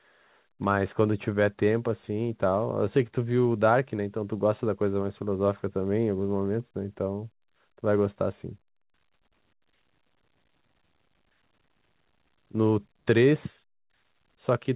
Mas quando tiver tempo, assim e tal. Eu sei que tu viu o Dark, né? Então tu gosta da coisa mais filosófica também, em alguns momentos, né? Então tu vai gostar, sim. No três só que